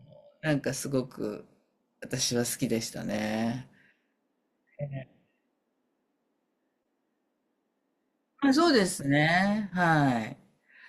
なんかすごく私は好きでしたね。まあ、そうですね。はい。